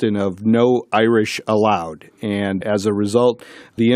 of no Irish allowed. And as a result, the